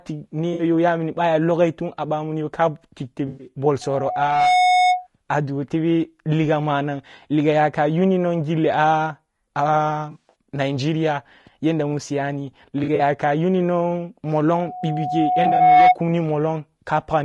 tig niya yo yamuniъa aya logeh tun a wamun yo ka tig tebe bol soro a mi ballo, tebe liga yaka yuni nwong gilli a a-nigeria, liga yaka yunni nwong monlong bi